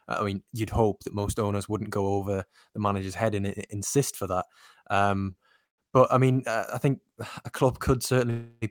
I mean, you'd hope that most owners wouldn't go over the manager's head and, insist for that. Um, but I mean, uh, I think a club could certainly